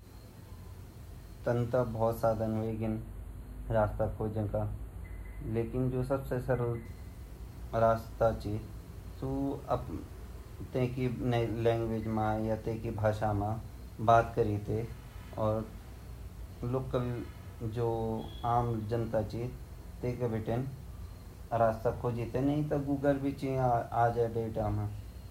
जब हम के विदेश मा जांड लगया छिन तो हामु मा वेगु सब डाटा वन अर अगर डाटा मा से नि वन ता हुमून केगी हेल्प ल्योन्ड अगर हमते कुछ प्रॉब्लम ची वेगु सब डाटा वन अगर हम ख्वे जोला ता हमुन सबसे पहली वखा वाखे पुलिस ते फ़ोन कन अर नी ता आजकल गूगल ची गूगल से भी पता कालु।